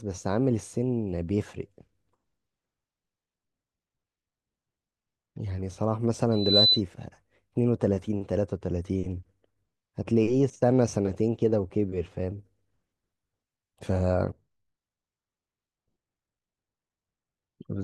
بس عامل السن بيفرق يعني صلاح مثلا دلوقتي في 32 33 هتلاقيه استنى سنتين كده وكبر فاهم ف